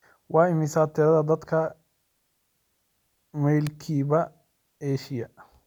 Waa imisa tirada dadka maylkiiba Aasiya?